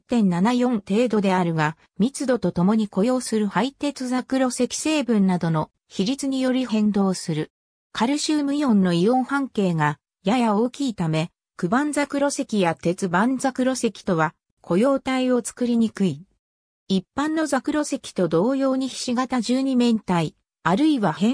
1.74程度であるが、密度とともに雇用する排鉄ザクロ石成分などの比率により変動する。カルシウムイオンのイオン半径がやや大きいため、クバンザクロ石や鉄ンザクロ石とは雇用体を作りにくい。一般のザクロ石と同様に菱形12面体、あるいは変